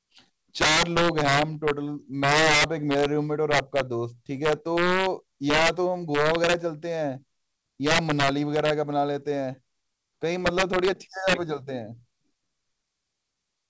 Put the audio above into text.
चार लोग हैं हम टोटल मैं आप एक मेरा रूममेट और आपका दोस्त ठीक है तो यहाँ तो हम गोवा वगैरह चलते हैं या मनाली वगैरह का बना लेते हैं कहीं मतलब थोड़ी अच्छी जगह पे चलते हैं